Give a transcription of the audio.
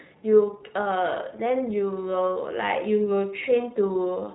you uh then you will like you will train to